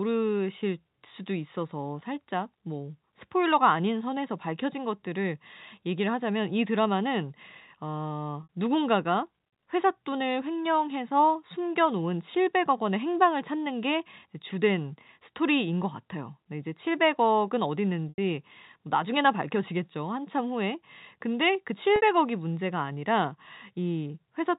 모르실 수도 있어서 살짝 뭐 스포일러가 아닌 선에서 밝혀진 것들을 얘기를 하자면 이 드라마는 어, 누군가가 회사 돈을 횡령해서 숨겨놓은 700억 원의 행방을 찾는 게 주된 스토리인 것 같아요. 이제 700억은 어디 있는지 뭐 나중에나 밝혀지겠죠. 한참 후에. 근데 그 700억이 문제가 아니라 이 회사